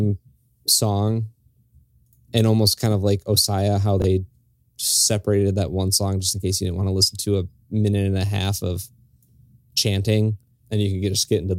song and almost kind of like Osiah, how they separated that one song just in case you didn't want to listen to a minute and a half of chanting and you could just get into the